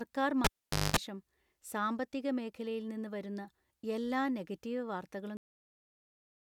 സർക്കാർ ശേഷം സാമ്പത്തിക മേഖലയിൽ നിന്ന് വരുന്ന എല്ലാ നെഗറ്റീവ് വാർത്തകളും